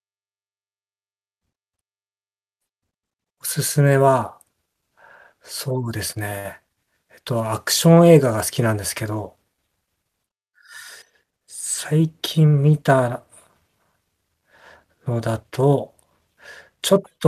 おすすめは、そうですね。えっと、アクション映画が好きなんですけど、最近見たのだと、ちょっ